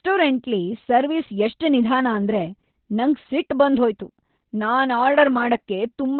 ರೆಸ್ಟೋರೆಂಟ್ಲಿ service ಎಷ್ಟ್ ನಿದಾನ ಅಂದ್ರೆ ನಂಗ್ ಸಿಟ್ ಬಂದ್ ಹೋಯ್ತು. ನಾನ್ ಆರ್ಡರ್ ಮಾಡಕ್ಕೆ ತುಂಬಾ